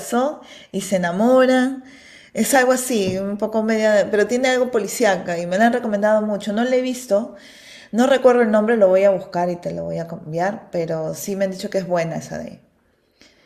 corazón y se enamoran. Es algo así, un poco media, pero tiene algo policíaca y me la han recomendado mucho. No la he visto, no recuerdo el nombre, lo voy a buscar y te lo voy a cambiar, pero sí me han dicho que es buena esa de